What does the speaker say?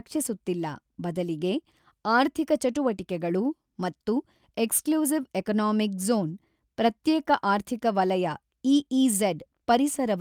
ರಕ್ಷಿಸುತ್ತಿಲ್ಲ ಬದಲಿಗೆ ಆರ್ಥಿಕ ಚಟುವಟಿಕೆಗಳು ಮತ್ತು ಎಕ್ಸ್ಲೂಸಿವ್ ಎಕಾನಾಮಿಕ್ ಝೋನ್ ಪ್ರತ್ಯೇಕ ಆರ್ಥಿಕ ವಲಯ ಇಇಝೆಡ್ ಪರಿಸರವನ್ನೂ